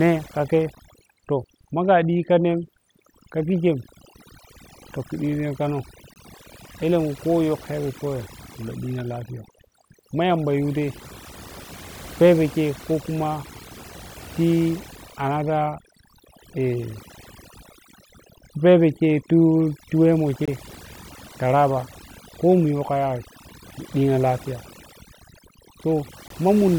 ne ka ke to maka si kanen ka kicen to pidi min banou elenkui koyoka yagai kawi mundi dina tafiya ma yamba yudai ku pebhe cheiko kuma ti another ku pebhe chei tiwemo chei taraba ko mun yowka yagai mun ɗina dapiya to ma nunda